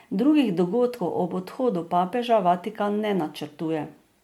Drugih dogodkov ob odhodu papeža Vatikan ne načrtuje.